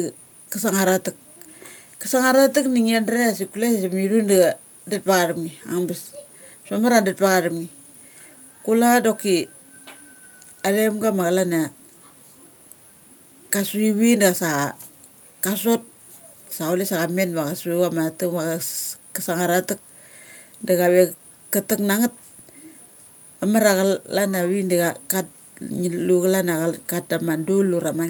cha sangar atha tek. Ka sang aratha tek da ngia dra asik mithu da dat ptha cha thim nge, angabes. Am bes mamar a dat ptha cha thim nge. Kule cha doki athaim ga ma chalan ia ka su ivi dasa ka sot sa chule sa cha met ma cha su chama tek ma cha ka sangar atha tek, da chave cha tek na ngeth, mamar a chalan avik da ka ngilu chalan a chata ma dul ura amagit,